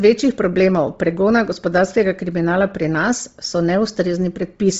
večjih problemov pregona gospodarskega kriminala pri nas so neustrezni predpisi.